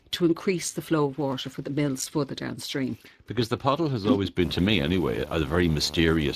to increase the flow of water for the mills further downstream. Because the Poddle has always been, to me anyway, a very mysterious